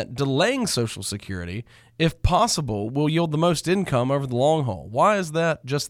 that delaying Social Security, if possible, will yield the most income over the long haul. Why is that just